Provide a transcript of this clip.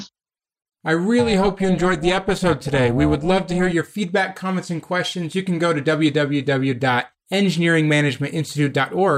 I really hope you enjoyed the episode today. We would love to hear your feedback, comments, and questions. You can go to www.engineeringmanagementinstitute.org